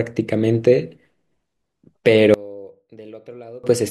prácticamente, pero del otro lado pues están